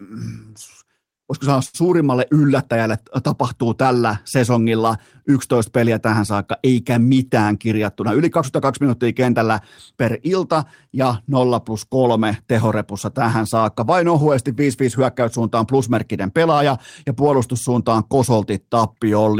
mm, koska sanoa, suurimmalle yllättäjälle tapahtuu tällä sesongilla 11 peliä tähän saakka, eikä mitään kirjattuna. Yli 22 minuuttia kentällä per ilta ja 0 plus 3 tehorepussa tähän saakka. Vain ohuesti 5-5 hyökkäyssuuntaan plusmerkkinen pelaaja ja puolustussuuntaan kosolti tappiollinen.